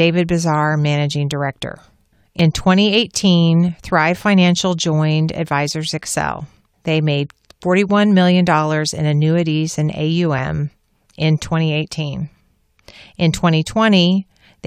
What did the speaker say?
David Bazaar, managing director. In 2018, Thrive Financial joined Advisors Excel. They made $41 million in annuities and AUM in 2018. In 2020,